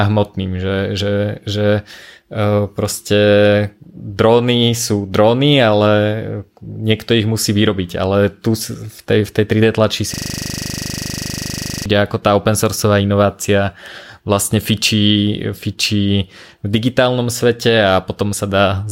hmotným. Že, že, že e, proste dróny sú dróny, ale niekto ich musí vyrobiť. Ale tu v tej, v tej 3D tlači si a ako tá open sourceová inovácia vlastne fičí, fičí v digitálnom svete a potom sa dá